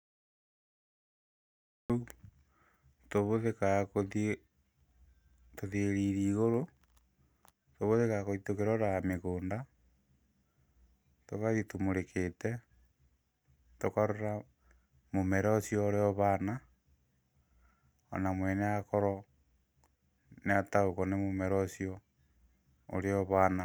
tũu tũbũthĩkaga gũthiĩ igũrũ ,tũbũthĩkaga gũthiĩ tũkĩroraga mĩgũnda tũgathiĩ tũmũrĩkĩte, tũkarora mũmĩra ũcio ũrĩa ũhana, ona mwene akorwo nĩataũkwo nĩ mũmera ũcio ũrĩa ũhana